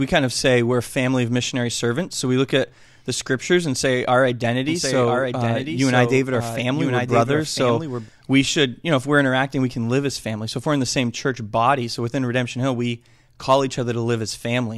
we kind of say we're a family of missionary servants. So we look at the scriptures and say our identity. So uh, you and I, David, are family. We're brothers. So we should, you know, if we're interacting, we can live as family. So if we're in the same church body, so within Redemption Hill, we call each other to live as family.